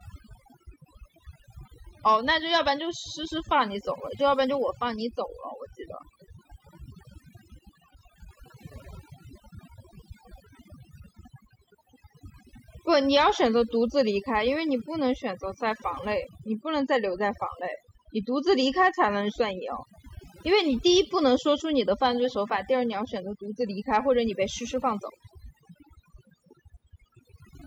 哦，那就要不然就诗诗放你走了，就要不然就我放你走了，我记得。不，你要选择独自离开，因为你不能选择在房内，你不能再留在房内，你独自离开才能算赢。因为你第一不能说出你的犯罪手法，第二你要选择独自离开，或者你被诗诗放走。